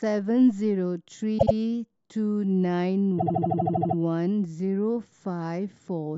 seven zero three two nine one zero five four